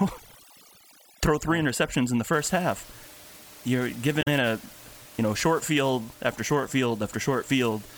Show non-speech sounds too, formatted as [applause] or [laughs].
[laughs] Throw three interceptions in the first half. You're giving Atlanta, you know, short field after short field after short field